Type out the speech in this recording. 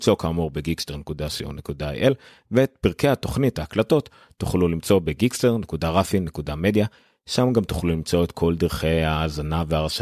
למצוא כאמור בגיקסטר.co.il ואת פרקי התוכנית, ההקלטות, תוכלו למצוא בגיקסטר.רפי.מדיה, שם גם תוכלו למצוא את כל דרכי ההאזנה וההרשמה